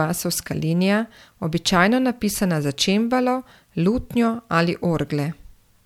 basovska linija, običajno napisana za čembalo, lutnjo ali orgle.